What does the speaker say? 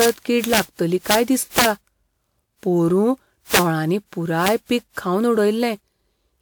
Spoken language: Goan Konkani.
परत कीड लागतली काय दिसता. पोरूं टोळांनी पुराय पीक खावन उडयल्लें